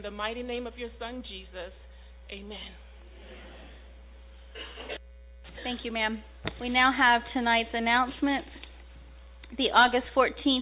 the mighty name of your Son, Jesus, amen. Thank you, ma'am. We now have tonight's announcements. The August 14th